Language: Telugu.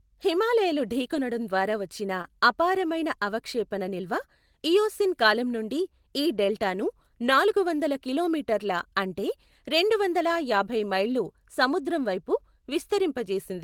హిమాలయలు ఢీకొనడం ద్వారా వచ్చిన అపారమైన అవక్షేపణ నిల్వ ఇయోసీన్ కాలం నుండి ఈ డెల్టాను నాలుగు వందల కిలోమీటర్ల అంటే రెండు వందల యాభై మైళ్లు సముద్రంవైపు విస్తరింపజేసింది.